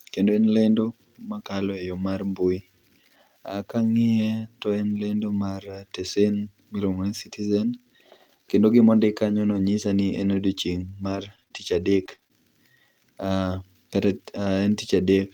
kendo en lendo makalo e yo mar mbui, kangiye to en lendo mar tesend miluongo ni Citizen kendo gima ondik kanyo nyisani en odochieng mar tich adek kata en tich adek.